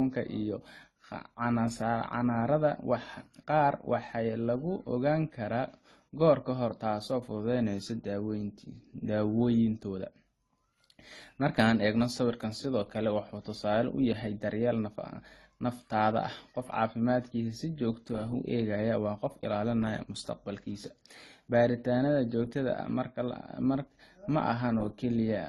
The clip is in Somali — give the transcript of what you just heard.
iyo kansarrada qaar ayaa lagu ogaan karaa goor hore, taasoo fududeysa daaweyntooda. Marka aan eegno sawir sidan oo kale ah, waxa uu tusaale u yahay daryeel naftaada ah – qofka caafimaadkiisa si joogto ah u eegaya waa qof ilaalinaya mustaqbalkiisa. Baaritaannada joogtada ah maaha in kaliya